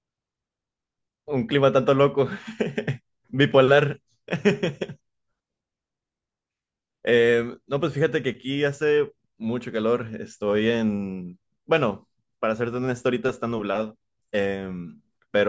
un clima tanto loco, bipolar. Eh, no, pues fíjate que aquí hace mucho calor. Estoy en, bueno, para serte honesto, ahorita está nublado, Eh, pero